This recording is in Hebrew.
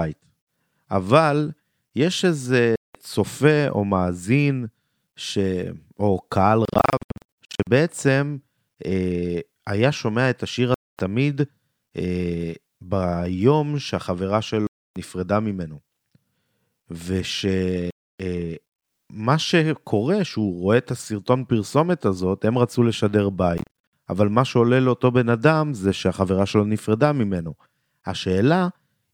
אבל יש איזה צופה או מאזין, ש... או קהל רב, שבעצם אה, היה שומע את השיר תמיד, אה, ביום שהחברה שלו נפרדה ממנו. ושמה אה, שקורה, שהוא רואה את הסרטון פרסומת הזאת, הם רצו לשדר בית, אבל מה שעולה לאותו בן אדם זה שהחברה שלו נפרדה ממנו. השאלה,